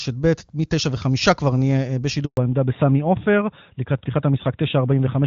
רשת ב', מ-9 ו-5 כבר נהיה בשידור בעמדה בסמי עופר, לקראת פתיחת המשחק 9-45